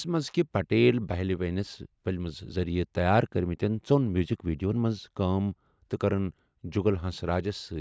منٛزكٕہ پٹیل بہلہِ وینس فِلمز ذٔریعہِ تیار کٔرمٕتین ژوٚن میوٗزک ویڈیوَن منٛز كام تہٕ کٔرٕن جُگل ہنسراجَس سۭتۍ